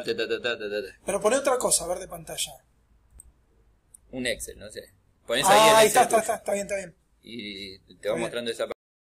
ta, ta, ta, ta, ta. Pero poné otra cosa, a ver, de pantalla. Un Excel, no sé. Pones ahí, ah, ahí está, está, está, está, bien, está bien. Y te va mostrando esa parte. Cuando